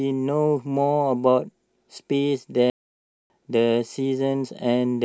know more about space than the seasons and